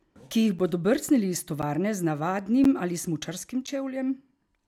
Ki jih bodo brcnili iz tovarne z navadnim ali s smučarskim čevljem?